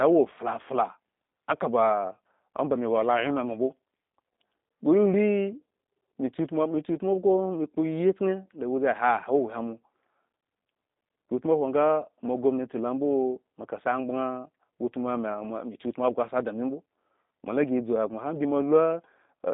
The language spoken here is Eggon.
lo wo fla fla akaba omba me wo wo ola wyen me ma mbo uri uri me kyutmu abhgo, gommanti lo ambo moaka si amgban utmu ame ame kyutmu abhgo si adi me mbo, mo la gi dzu egŋ me kyutmu abhgo me kpo iyii chken